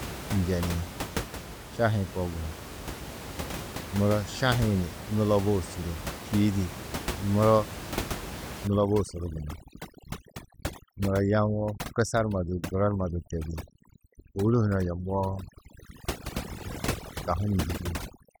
njeni, šahi-ĩ koo gunú. Muro šahi-ĩ ni nulobuu suru čîidi muro nulobuu suru gunú, muro yawo kusar numa du guro numa du tedi, kôwuro hunã yammoó dahu ni njîdi